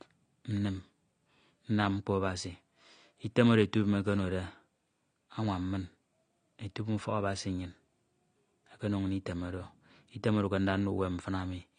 nnam mkpo Abasi. Item ọro etubim okonode anwam min. Efubim ufọk Abasi okono Inñ Item oro, Item oro ke nda nda uwem mfin emi.